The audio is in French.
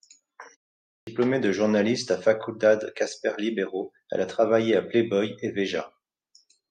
Diplômée de journalisme à Faculdade Cásper Líbero, elle a travaillé à Playboy et Veja.